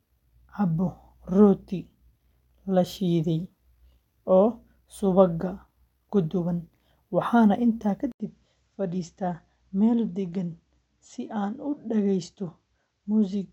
cabbo rooti la shiiday oo subagga ku dhagan, waxaana intaa kadib fadhiistaa meel deggan si aan u dhageysto muusig